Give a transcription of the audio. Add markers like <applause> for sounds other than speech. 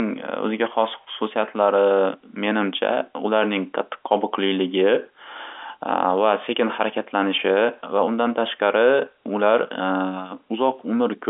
o'ziga xos xususiyatlari menimcha ularning <unintelligible> qobiqliligi <hesitation> va sekin xarakatlanishi va undan tashqari ular <hesitation> uzoq umr